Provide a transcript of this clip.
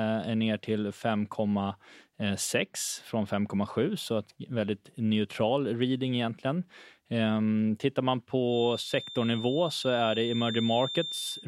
är ner till 5,6 från 5,7, så ett väldigt neutral reading egentligen. tittar man på sektornivå så är det emerging markets,